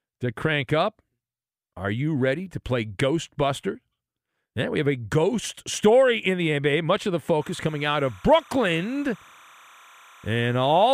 to crank up. Are you ready to play Ghostbusters? Yeah, we have a ghost story in the NBA, much of the focus coming out of Brooklyn and all